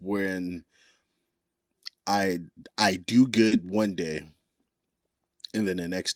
when I I do good one day, and then the next